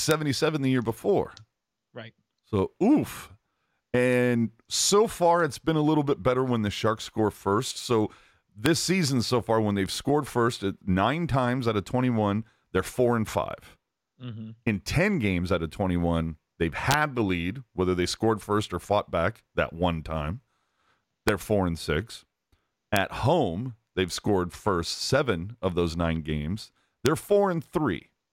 77 the year before. Right. So, oof. And so far, it's been a little bit better when the Sharks score first. So, this season so far, when they've scored first nine times out of 21, they're four and 5 mm-hmm. In 10 games out of 21, they've had the lead, whether they scored first or fought back that one time. They're four and six. At home, They've scored first seven of those nine games. They're four and three.